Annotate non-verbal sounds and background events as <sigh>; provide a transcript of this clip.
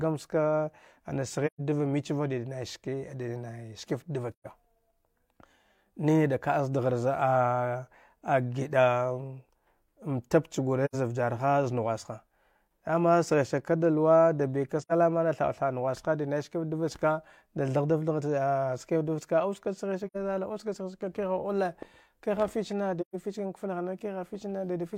gam ska ana sghid dva mich va dida nai ski dida nai ski ft dvachka ni da ka’a zdgha za’a <hesitation> a giɗaa mtaɓ cha gure za vjarha za nghwasha, dama sghi say kada luwa da bika salama natha’ autha ‘a nghwasha dida nai skinfb dva chka da thagh daf ta <hesitation> skifta dva chka oska da sghisage zala oska da sghisage kiha oule hne did fich na ga